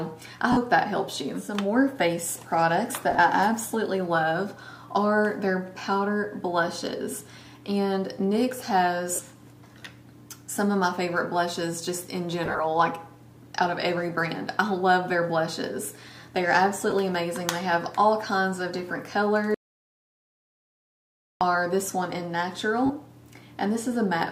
I hope that helps you. Some more face products that I absolutely love are their powder blushes. And NYX has some of my favorite blushes just in general, like out of every brand. I love their blushes. They are absolutely amazing. They have all kinds of different colors. are this one in Natural and this is a matte